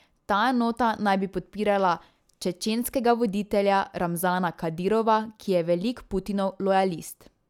Ta enota naj bi podpirala čečenskega voditelja Ramzana Kadirova, ki je velik Putinov lojalist.